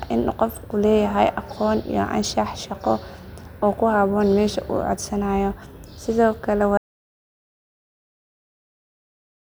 in qofku leeyahay aqoon iyo anshax shaqo oo ku habboon meesha uu codsanayo. Sidoo kale